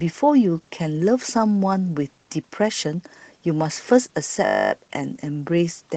before you can love someone with depression you must first accept and embrace